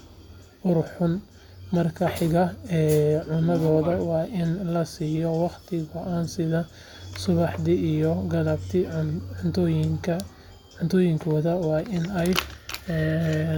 ur xunmarka xiga cunadooda waa in la siiyo waqti go’an sida subaxdii iyo galabtii cuntooyinkooda waa in ay